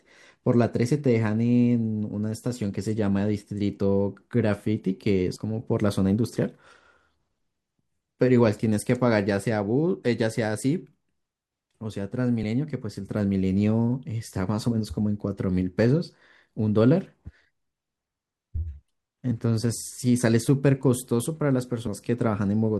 Por la 13 te dejan en una estación que se llama Distrito Graffiti, que es como por la zona industrial. Pero igual tienes que pagar ya sea bus, eh, ya sea así O sea, Transmilenio, que pues el Transmilenio está más o menos como en 4 mil pesos, un dólar. Entonces, sí, sale súper costoso para las personas que trabajan en